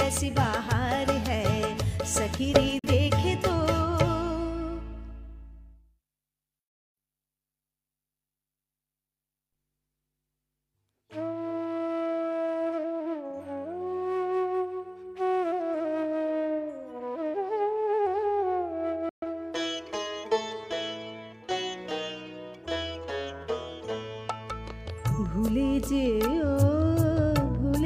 ভুলে যেও